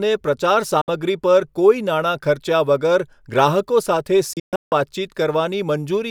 પ્રચાર સામગ્રી પર કોઈ નાણાં ખર્ચ્યા વગર ગ્રાહકો સાથે સીધા વાતચીત કરવાની મંજૂરી